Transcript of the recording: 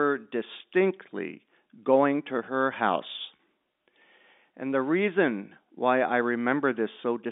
distinctly going to her house. And the reason why I remember this so